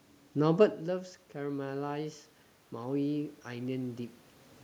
Norbert loves Caramelized Maui Onion Dip